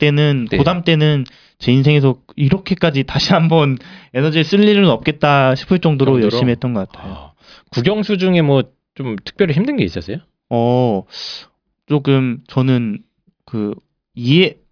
때는 네. 고3 때는 제 인생에서 이렇게까지 다시 한번 에너지를 쓸 일은 없겠다 싶을 정도로, 정도로? 열심히 했던 것 같아요. 아, 국영수 중에 뭐좀 특별히 힘든 게 있었어요? 어 조금 저는 그 이해